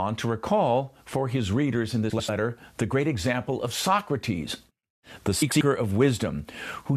on to recall for his readers in this letter the great example of Socrates, the seeker of wisdom, who